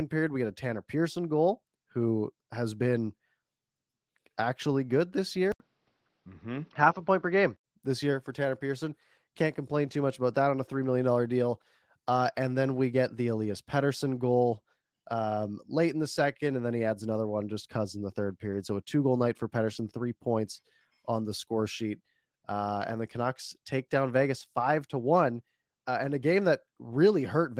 period, we get a Tanner Pearson goal, who has been actually good this year. Mm-hmm. Half a point per game this year for Tanner Pearson. Can't complain too much about that on a $3 million deal. Uh, and then we get the Elias Pettersson goal um, late in the second, and then he adds another one just because in the third period. So a two goal night for Pettersson, three points on the score sheet. Uh, and the Canucks take down Vegas five to one uh, and a game that really hurt